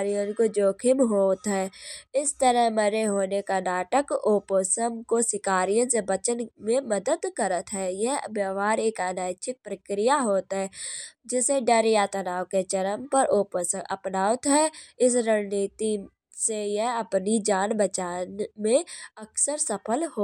को जोखिम होत है। एस तरह मरे होने का नाटक ऊपोषम को सिकारियां से बचन में मदद करत है। ये व्यवहार एक अनैतिक प्रक्रिया होत है। जिसे डर यत्नाओ के चरम पर ऊपोषम अपनौत है। एस रणनीति से ये अपनी जान बचान में कसर सफल